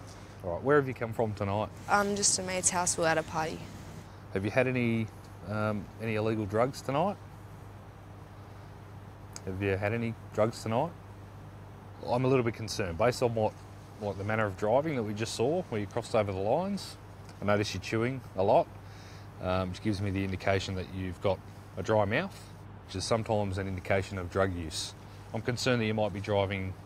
All right, where have you come from tonight? I'm just a mate's house. We're at a party. Have you had any um, any illegal drugs tonight? Have you had any drugs tonight? I'm a little bit concerned based on what what the manner of driving that we just saw where you crossed over the lines. I notice you're chewing a lot, um, which gives me the indication that you've got a dry mouth, which is sometimes an indication of drug use. I'm concerned that you might be driving